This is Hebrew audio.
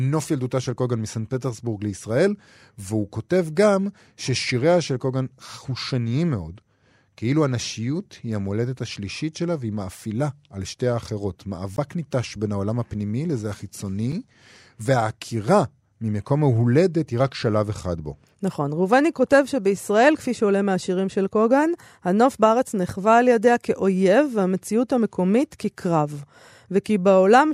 מנוף ילדותה של קוגן מסנט פטרסבורג לישראל, והוא כותב גם ששיריה של קוגן חושניים מאוד, כאילו הנשיות היא המולדת השלישית שלה והיא מאפילה על שתי האחרות. מאבק ניטש בין העולם הפנימי לזה החיצוני, והעקירה ממקום ההולדת היא רק שלב אחד בו. נכון. ראובני כותב שבישראל, כפי שעולה מהשירים של קוגן, הנוף בארץ נחווה על ידיה כאויב והמציאות המקומית כקרב. וכי בעולם